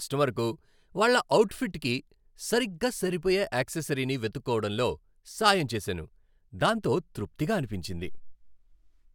కస్టమర్కు వాళ్ళ అవుట్ఫిట్కి సరిగ్గా సరిపోయే యాక్సెసరీని వెతుక్కోవడంలో సాయం చేశాను, దాంతో తృప్తిగా అనిపించింది.